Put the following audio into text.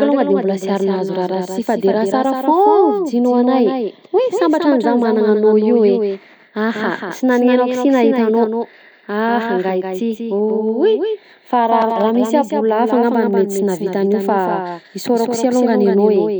ndreka alongany de mbola sy ary nahazo raha rasy si fa de raha sara foagna vidinao anahy e. Oy! Sambatra any zah magnana anao io e aha sy nagninenako si nahita anao aha ngiahy ty! Oy! Fa raha raha nisy aby olona afa angambany mety sy navita anio fa isaorako si longany anao e.